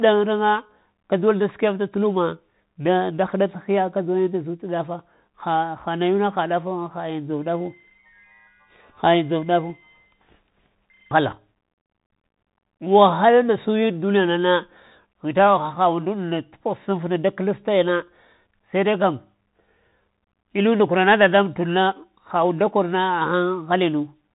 ɗaŋgraŋa ka dzuwal da skwef da tə lumma da-da həɗat hiya guyiŋ da zut dafa, ha-ha nayuna ha daf-hayiŋ dzov ɗafu hayiŋ dzov dafu. Allah wahalunda suyiŋ aŋ duniyana na vita haha undunda nda tə pəs da kəlafta yaɗna sai-dai kam innun nda kurana dadambuŋat undna ha und-da karna aghŋ-aghŋ h-ghalinu